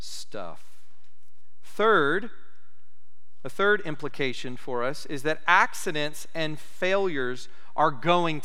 stuff. Third, a third implication for us is that accidents and failures are going